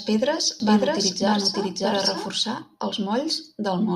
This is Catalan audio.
pedres van utilitzar-se per a reforçar els molls del